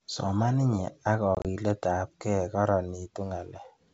Soman inye ak kagiletab gee, karanitu ng'alek.